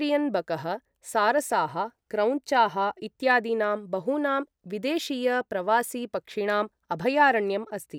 बकः, सारसाः, क्रौञ्चाः इत्यादीनां बहूनां विदेशीय प्रवासी पक्षिणाम् अभयारण्यम् अस्ति।